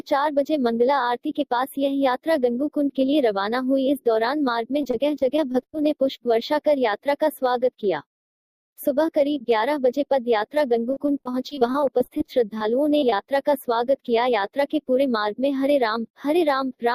चार बजे मंगला आरती के पास यह यात्रा गंगू कुंड के लिए रवाना हुई इस दौरान मार्ग में जगह जगह भक्तों ने पुष्प वर्षा कर यात्रा का स्वागत किया सुबह करीब 11 बजे पद यात्रा गंगूकुंड पहुंची वहां उपस्थित श्रद्धालुओं ने यात्रा का स्वागत किया यात्रा के पूरे मार्ग में हरे राम हरे राम